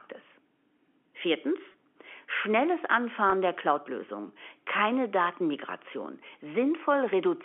Viertens, Schnelles Anfahren der Cloud-Lösung, keine Datenmigration, sinnvoll reduzierter